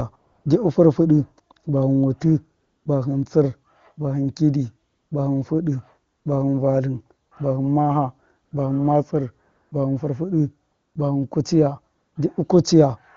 dṫbṫ furfudu, bahṫn wutṫ, bahṫn tsṫr, bahṫn kṫdṫ, bahṫn fudu, bahṫn vatlṫ, bahṫn maha, bahṫn matsṫn, bahṫn furfudu, bahn kuchiya, dṫbṫ kuchiya,